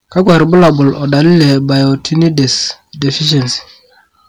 kakwa irbulabol o dalili e Biotinidase deficiency?